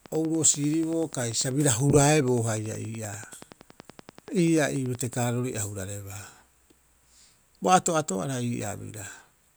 o uruu'osiiriboo kai sa bira huraeboo haia ii'aa, ii'aa ii betekaarori ahurarebaa. Bo ato'ato'ara ii'aa biraa,